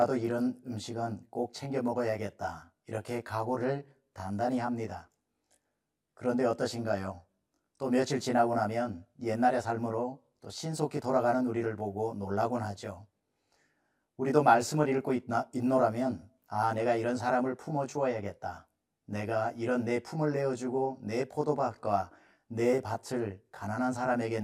이런 음식은 꼭 챙겨 먹어야겠다. 이렇게 각오를 단단히 합니다. 그런데 어떠신가요? 또 며칠 지나고 나면 옛날의 삶으로 또 신속히 돌아가는 우리를 보고 놀라곤 하죠. 우리도 말씀을 읽고 있나, 있노라면, 아, 내가 이런 사람을 품어 주어야겠다. 내가 이런 내 품을 내어주고 내 포도밭과 내 밭을 가난한 사람에게